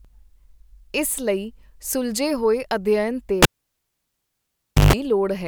ਇਸ ਲਈ ਸੁਲਝੇ ਹੋਏ ਅਧਿਐਨ ਤੇ ਦੀ ਲੋੜ ਹੈ.